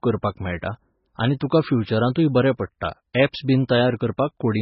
करपाक मेळटा, आनी तुका फ्युचरांतूय बरें पडटा ऍप्स बीन तयार करपाक कोडिंगूच